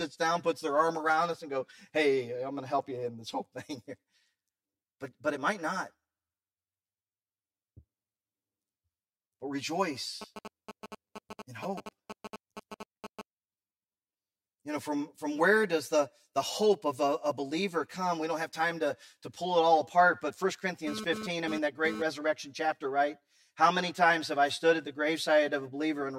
sits down, puts their arm around us, and go, "Hey, I'm going to help you in this hope thing But but it might not. But rejoice in hope. You know, from, from where does the, the hope of a, a believer come? We don't have time to, to pull it all apart, but 1 Corinthians 15, I mean, that great resurrection chapter, right? How many times have I stood at the graveside of a believer and